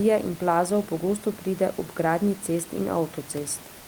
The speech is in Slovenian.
in plazov pogosto pride ob gradnji cest in avtocest.